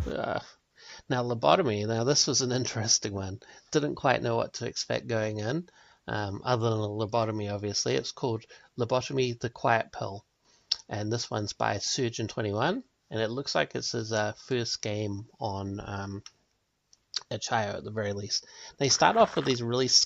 Ugh. Now lobotomy, now this was an interesting one. Didn't quite know what to expect going in um, other than a lobotomy, obviously. It's called Lobotomy the Quiet Pill. And this one's by Surgeon21. And it looks like it's his uh, first game on um, itch.io at the very least. They start off with these really